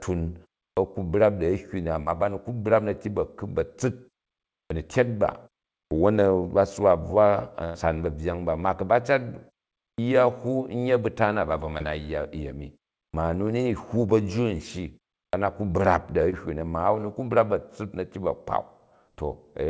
tun a kri brupdi a̱hywu ni amma bani ku brap na̱ tyyi ba̱ kup, ba̱ tsit, a̱ni tyet ba wwon ba si wa bvwa a̱nsan babyyang ba, ma ku ba cat yyg lnvu nnyi abuta na, ba bvo ma na yya nyemi ma anu nini hwu bajja n shyi, bana ku brap di a̱hyrin ni ma ani ku brap ba tsit, na̱ tyyi ba kpan, to